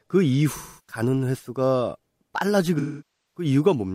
그 이후에 가는 횟수가 빨라지거든요. 이유가